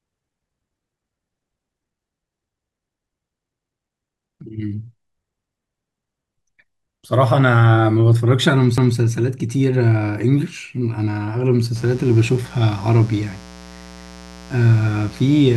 مم. بصراحة انا ما بتفرجش على مسلسلات كتير آه، انجلش انا اغلب المسلسلات اللي بشوفها عربي يعني آه في آه